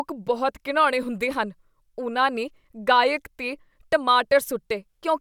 ਬਹੁਤ ਘਿਣਾਉਣੇ ਹੁੰਦੇ ਹਨ। ਉਨ੍ਹਾਂ ਨੇ ਗਾਇਕ 'ਤੇ ਟਮਾਟਰ ਸੁੱਟੇ ਕਿਉਂਕਿ